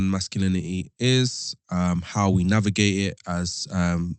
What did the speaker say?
masculinity is, um, how we navigate it as um,